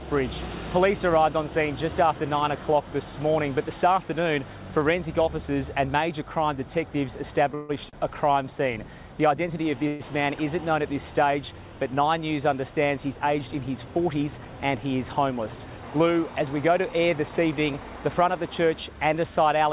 Northbridge. Police arrived on scene just after 9 o'clock this morning, but this afternoon, forensic officers and major crime detectives established a crime scene. The identity of this man isn't known at this stage, but Nine News understands he's aged in his 40s and he is homeless. Lou, as we go to air this evening, the front of the church and a side alley